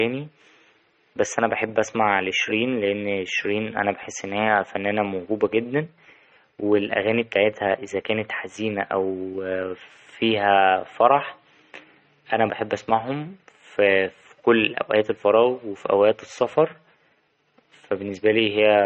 بس أنا بحب أسمع لشيرين لأن شيرين أنا بحس إن هي فنانة موهوبة جدا والأغاني بتاعتها إذا كانت حزينة أو فيها فرح أنا بحب أسمعهم فاـ في كل أوقات الفراغ وأوقات السفر فا بالنسبالي هي